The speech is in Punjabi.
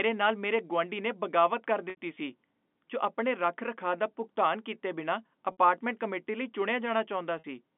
ਨਾਲ ਮੇਰੇ ਗੁਆਂਢੀ ਨੇ ਬਗਾਵਤ ਕਰ ਦਿੱਤੀ ਸੀ, ਜੋ ਆਪਣੇ ਰੱਖ ਰਖਾਅ ਦਾ ਭੁਗਤਾਨ ਕੀਤੇ ਬਿਨਾਂ ਅਪਾਰਟਮੈਂਟ ਕਮੇਟੀ ਲਈ ਚੁਣਿਆ ਜਾਣਾ ਚਾਹੁੰਦਾ ਸੀ